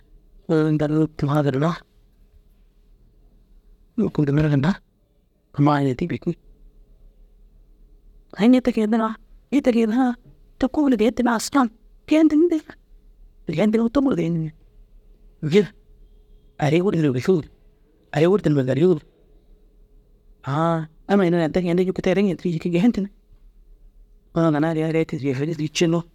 inda unnu nûktu ma dirime nûkundinna re ginna amma harayindii bêkii. Ini te ke ndiraa ña te geeni ŋa te kôoli gee dim aslan geedim dii gee dim tommur geenim jire ari wurda numa gisoo ari wurda numa ãã amma ina edde geendii ñikuu teere geendirii jikii geentu ni amma ginna ariya ariya tidiri sedis cinnu